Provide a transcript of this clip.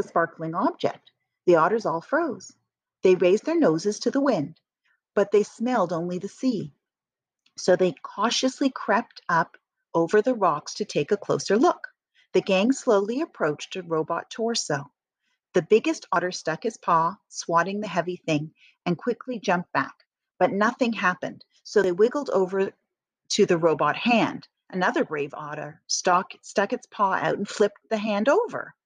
sparkling object. The otters all froze. They raised their noses to the wind, but they smelled only the sea. So they cautiously crept up over the rocks to take a closer look. The gang slowly approached a robot torso. The biggest otter stuck his paw, swatting the heavy thing, and quickly jumped back. But nothing happened, so they wiggled over to the robot hand. Another brave otter stuck, stuck its paw out and flipped the hand over.